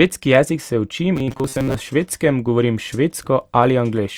Švedski jezik se učim in ko sem na Švedskem, govorim švedsko ali angleško.